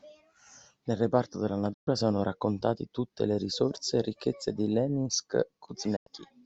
Nel reparto della natura sono raccontati tutte le risorse e ricchezze di Leninsk-Kuzneckij.